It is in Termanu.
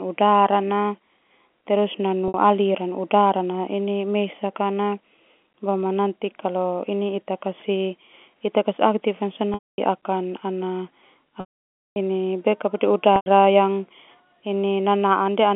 udara nanu terus aliran udara mesan.